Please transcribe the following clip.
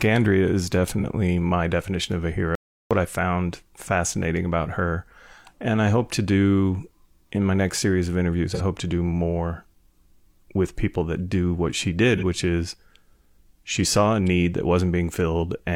Andrea is definitely my definition of a hero. what I found fascinating about her. And I hope to do in my next series of interviews, hope to do more with people that do what she did, which is she saw a need that wasn't being filled